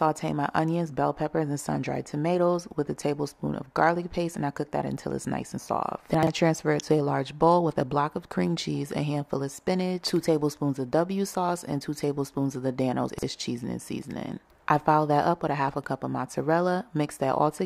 sauté my onions, bell peppers, and sun-dried tomatoes with a tablespoon of garlic paste and I cook that until it's nice and soft. Then I transfer it to a large bowl with a block of cream cheese, a handful of spinach, 2 tablespoons of W sauce, and 2 tablespoons of the Danos ish cheese and seasoning. I follow that up with a half a cup of mozzarella, mix that all